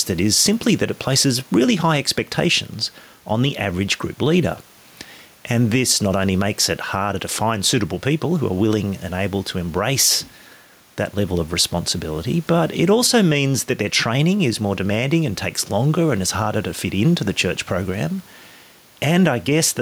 is simply that it places really high expectations on the average group leader. And this not only makes it harder to find suitable people who are willing and able to embrace that level of responsibility, but it also means that their training is more demanding and takes longer and is harder to fit into the church program. And I guess that